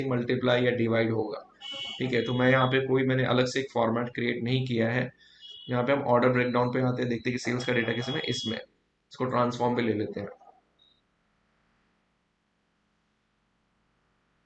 ही multiply या divide होगा ठीक है तो मैं यहाँ पे कोई मैंने अलग से एक फॉर्मेट क्रिएट नहीं किया है यहाँ पे हम ऑर्डर ब्रेकडाउन पे आते हैं देखते हैं कि सेल्स का डेटा किस में इसमें इसको ट्रांसफॉर्म पे ले लेते हैं